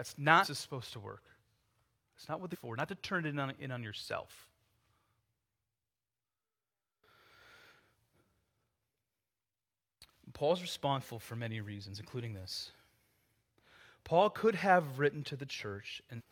that's not is supposed to work. It's not what for, not to turn it in on yourself. Paul's response helpful for many reasons, including this. Paul could have written to the church and